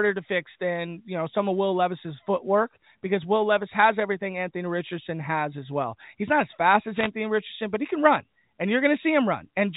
to fix than you know some of Will Levis's footwork because Will Levis has everything Anthony Richardson has as well. He's not as fast as Anthony Richardson, but he can run and you're going to see him run. And